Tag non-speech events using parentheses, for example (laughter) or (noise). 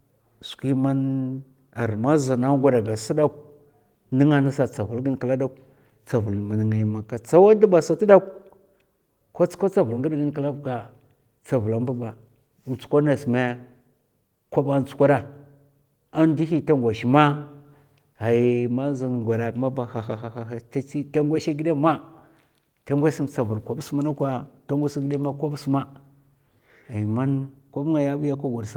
skwi man arai ma zana gwad gas kam nènga ngasa tsavul gin kladok, tsavul mana ngai man ka tsawa dabba sdok, tsavul ngai man tsawa dba sdok ka tsukwa tsavul ghid gin kla bka. tsavula mb'aa. ntsukwa ngas mè koban tsukwada a ndihi ta ngwèsh ma ai man zan ngwada tmaba (laughs) ta tsi ta ngwèsha gida ma, ta ngwèsh tsavul sm kob sdok ta ngwèsha gida ma kob sma, ay man kob ngaya biya ka gwad sa